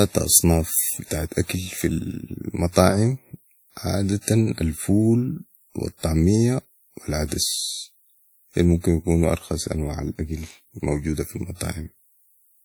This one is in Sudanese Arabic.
تلاته اصناف بتاعت اكل في المطاعم عادتنا الفول والطعميه والعدس ديل ممكن يكونو أرخص انواع الأكل الموجودة في المطاعم